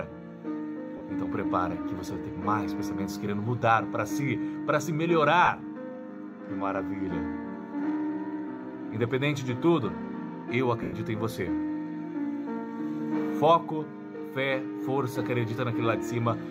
então prepara que você vai ter mais pensamentos querendo mudar para si, para se melhorar. Que maravilha! Independente de tudo, eu acredito em você. Foco, fé, força, acredita naquele lá de cima